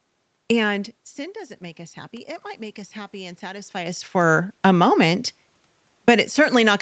And sin doesn't make us happy. It might make us happy and satisfy us for a moment, but it's certainly not